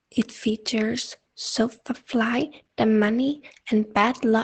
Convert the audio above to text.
It features Soopafly, Damani and Bad